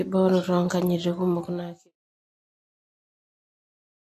enkiboorito oonkanyiti kumok naa keunore inaapuku